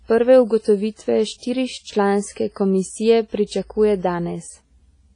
prve ugotovitve štiričlanske komisije pričakuje danes.